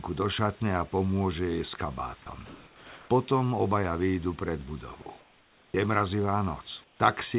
do šatne a pomôže jej s kabátom. Potom obaja výjdu pred budovu. Je mrazivá noc. Taxík